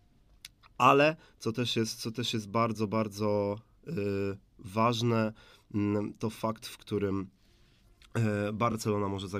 ale co też jest, co też jest bardzo, bardzo y, ważne, mm, to fakt, w którym y, Barcelona może